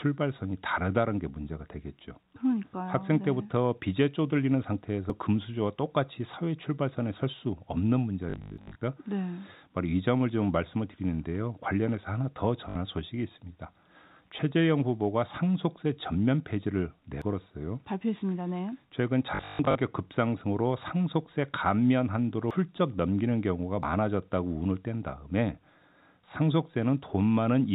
출발선이 다르다는 게 문제가 되겠죠. 그러니까요. 학생 네. 때부터 네. 빚에 쪼들리는 상태에서 금수저와 똑같이 사회 출발선에 설 수 없는 문제 아니겠습니까? 네. 바로 이 점을 좀 말씀을 드리는데요. 관련해서 하나 더 전할 소식이 있습니다. 최재형 후보가 상속세 전면 폐지를 내걸었어요. 발표했습니다. 네. 최근 자산 가격 급상승으로 상속세 감면 한도를 훌쩍 넘기는 경우가 많아졌다고 운을 뗀 다음에 상속세는 돈 많은